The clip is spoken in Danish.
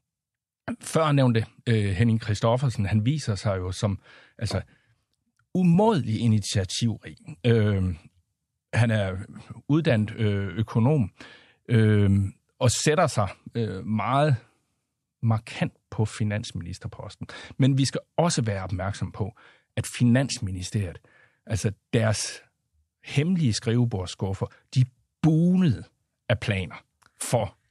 før nævnte øh, Henning Christoffersen, han viser sig jo som altså, umådelig initiativrig. Øh, han er uddannet øh, økonom øh, og sætter sig øh, meget markant på finansministerposten. Men vi skal også være opmærksom på, at finansministeriet, altså deres hemmelige skrivebordsskuffer, de bunede af planer for,